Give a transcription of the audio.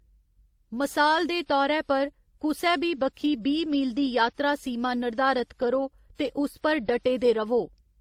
मसाल दे तौरै पर, कुसै बी बक्खी बीह्‌ मील दी यात्रा सीमा निर्धारत करो ते उस पर डटे दे र'वो।